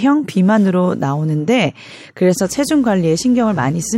비만으로 나오는데 그래서 체중 관리에 신경을 많이 쓰는